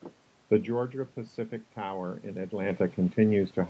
The Georgia-Pacific Tower in Atlanta continues to